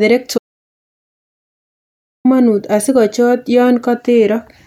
atherectomy komonut asikochot yon koterok